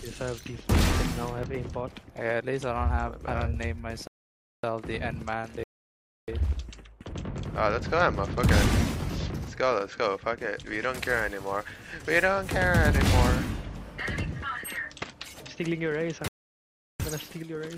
have default and now I have aimbot. at least I don't have, I don't name myself the end dude. Oh, let's go, motherfucker. Let's go, let's go. Fuck it. We don't care anymore. We don't care anymore. Stealing your ace, I'm gonna steal your